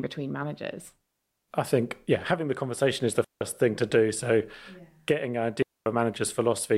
between managers i think yeah having the conversation is the first thing to do so yeah. getting an idea a manager's philosophy